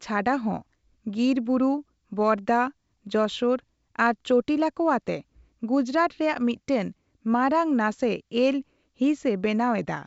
ᱪᱷᱟᱰᱟᱦᱚᱸ, ᱜᱤᱨ ᱵᱩᱨᱩ, ᱵᱚᱨᱫᱟ, ᱡᱚᱥᱳᱨ ᱟᱨ ᱪᱳᱴᱤᱞᱟ ᱠᱚ ᱟᱛᱮ ᱜᱩᱡᱽᱨᱟᱴ ᱨᱮᱭᱟᱜ ᱢᱤᱫᱴᱮᱱ ᱢᱟᱨᱟᱝ ᱱᱟᱥᱮ ᱮᱞ ᱦᱤᱸᱥᱼᱮ ᱵᱮᱱᱟᱣ ᱮᱫᱟ ᱾